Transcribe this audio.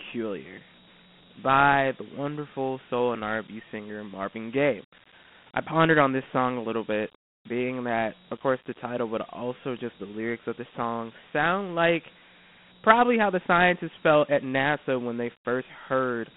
Peculiar by the wonderful soul and R&B singer Marvin Gaye. I pondered on this song a little bit, being that, of course, the title, but also just the lyrics of the song sound like probably how the scientists felt at NASA when they first heard